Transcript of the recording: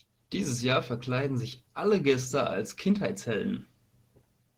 Dieses Jahr verkleiden sich alle Gäste als Kindheitshelden.